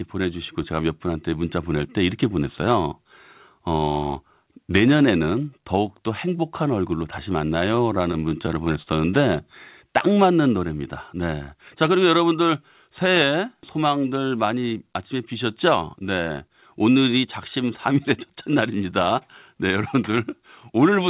보내 주시고 제가 몇 분한테 문자 보낼 때 이렇게 보냈어요. 어 내년에는 더욱더 행복한 얼굴로 다시 만나요라는 문자를 보냈었는데 딱 맞는 노래입니다. 네. 자, 그리고 여러분들 새해 소망들 많이 아침에 비셨죠? 네. 오늘이 작심 3일의 첫째 날입니다. 네, 여러분들. 오늘부터